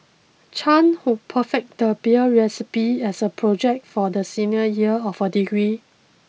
Chan who perfected the beer recipe as a project for the senior year of her degree